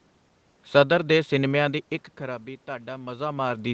ਸਦਰ ਦੇ ਸਿਨਮਿਆਂ ਦੀ ਇਕ ਖਰਾਬੀ ਤਹਡਾ ਮਜ਼ਾ ਮਾਰਦੀ ਸੀ.